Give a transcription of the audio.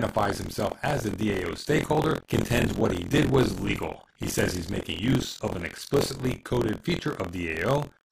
identifies himself as a DAO stakeholder, contends what he did was legal. He says he's making use of an explicitly coded feature of DAO.